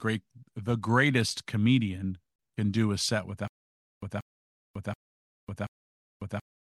great the greatest comedian can do a set without